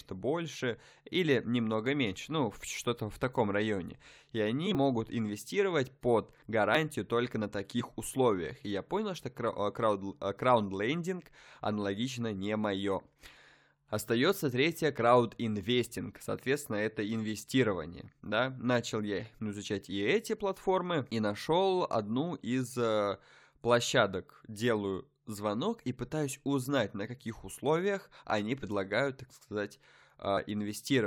и больше, или немного меньше, ну, что-то в таком районе. И они могут инвестировать под гарантию только на таких условиях. И я понял, что краудлендинг а, а, аналогично не мое. Остается третье крауд-инвестинг, соответственно, это инвестирование, да. Начал я изучать и эти платформы, и нашел одну из э, площадок. Делаю звонок и пытаюсь узнать, на каких условиях они предлагают, так сказать, а, инвестирование.